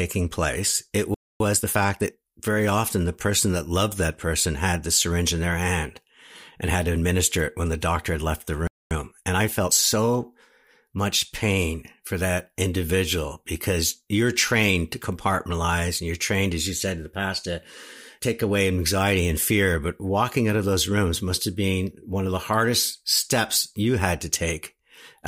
taking place. It was the fact that very often the person that loved that person had the syringe in their hand and had to administer it when the doctor had left the room. And I felt so much pain for that individual because you're trained to compartmentalize and you're trained, as you said in the past, to take away anxiety and fear. But walking out of those rooms must have been one of the hardest steps you had to take